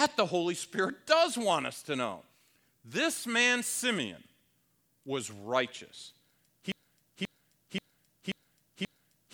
the Holy Spirit does want us to know. This man, Simeon, was righteous, he